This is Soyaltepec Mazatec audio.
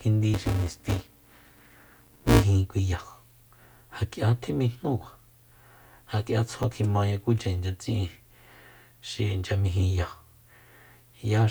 niskindi xi nisti mijin kui ya ja k'ia tjimijnúkua ja k'ia tsjuakjimaña kucha incha ts'in xi inchya mijin ya 'ya